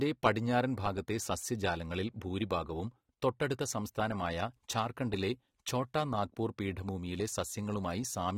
പടിഞ്ഞാറൻ ഭാഗത്തെ സസ്യജാലങ്ങളിൽ ഭൂരിഭാഗവും തൊട്ടടുത്ത സംസ്ഥാനമായ ജാർഖണ്ഡിലെ ഛോട്ടാ നാഗ്പൂർ പീഠഭൂമിയിലെ സസ്യങ്ങളുമായി